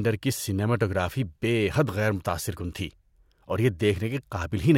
Bender کی سنیماٹوگرافی بے حد غیر متاثر کن تھی اور یہ دیکھنے کے قابل ہی